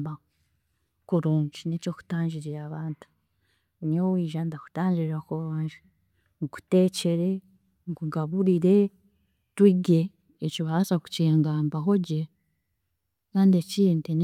kurungi n'eky'okutangirira abantu, nyowe wiija ndakutangirira kurungi, nkuteekyere, nkugaburire turye ekyo barabaasa kukingambaho gye, kandi ekindi